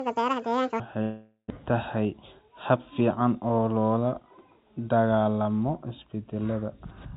beeraha deegaanka waxay tahay hab fiican oo loola dagaallamo isbedelada.